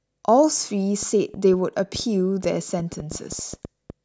all three said they would appeal their sentences